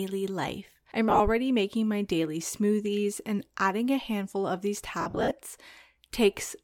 daily life. I'm already making my daily smoothies, and adding a handful of these tablets takes